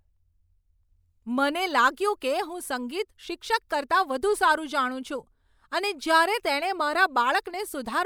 મને લાગ્યું કે હું સંગીત શિક્ષક કરતાં વધુ સારું જાણું છું અને જ્યારે તેણે મારા બાળકને સુધારવાનો